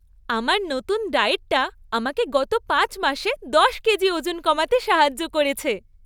আমার নতুন ডায়েটটা আমাকে গত পাঁচ মাসে দশ কেজি ওজন কমাতে সাহায্য করেছে।